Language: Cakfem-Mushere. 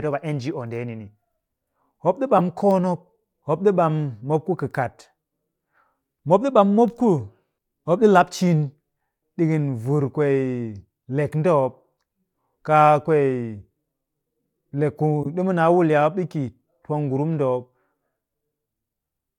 mop a ngo ndeeni. Mop ɗi ɓam koon mop, mop ɗi ɓam mop ku kɨkat. Mop ɗi ɓam mop ku mop ɗi lap ciin ɗikin vur kwee lek nde mop. Kaa kwee lek ku ɗimu naa wuliya mop ɗi ki twa ngurum nde mop